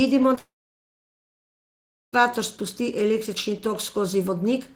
Vidimo, demonstrator spusti električni tok skozi vodnik,